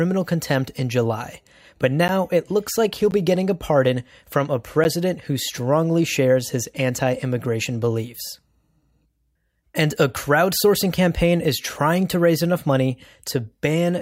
criminal contempt in July. But now it looks like he'll be getting a pardon from a president who strongly shares his anti immigration beliefs. And a crowdsourcing campaign is trying to raise enough money to ban